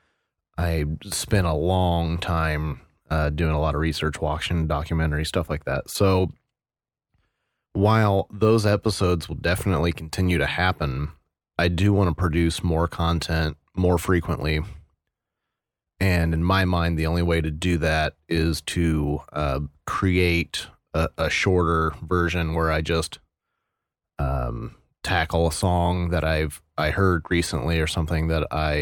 I spent a long time uh, doing a lot of research, watching documentary stuff like that. So while those episodes will definitely continue to happen, I do want to produce more content more frequently. And in my mind, the only way to do that is to uh, create a, a, shorter version where I just um, tackle a song that I've I heard recently or something that I